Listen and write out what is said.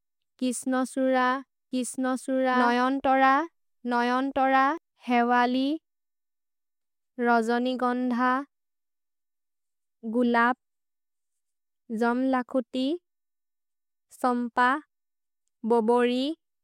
किष्णसुरा, नयं तरा हेवाली, रजनी गंधा गुलाप, जमलाकुति संपा, बोबोरी,